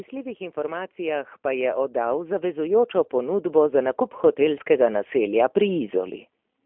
zanesljivih informacijah pa je oddal zavezujočo ponudbo za nakup hotelskega naselja pri Izoli.